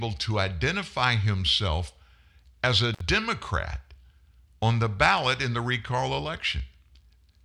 able to identify himself as a Democrat on the ballot in the recall election.